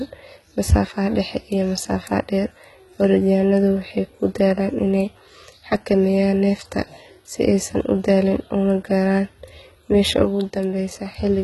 masaafada dhexe iyo masaafada dheer orodyahannadu waxay ku dadaalaan inay xakameeyaan neefta si aysan u daalin una gaaran meesha ugu dambeysa xilli